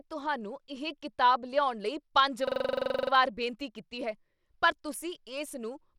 ਤੁਹਾਨੂੰ ਉਹ ਕਿਤਾਬ ਲਿਆਉਣ ਲਈ ਪੰਜ ਵਾਰ ਬੇਨਤੀ ਕੀਤੀ ਹੈ ਪਰ ਤੁਸੀਂ ਇਸ ਨੂੰ